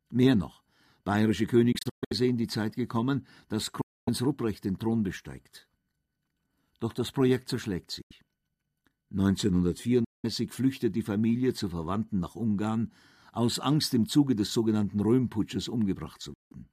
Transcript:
Mehr noch, bayerische Königstreue sehen die Zeit gekommen, dass Kronprinz Ruprecht den Thron besteigt. Doch das Projekt zerschlägt sich. 1934 flüchtet die Familie zu Verwandten nach Ungarn, aus Angst im Zuge des sogenannten Röhmputsches umgebracht zu werden.